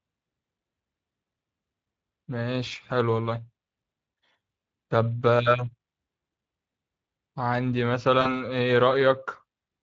ماشي حلو والله طب آه، عندي مثلا ايه رأيك